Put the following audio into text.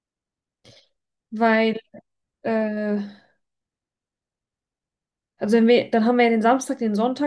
weil, äh, also wenn wir, dann haben wir ja den Samstag, den Sonntag